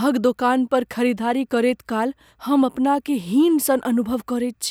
दोकान पर खरीदारी करैत काल हम अपनाकेँ हीन सन अनुभव करैत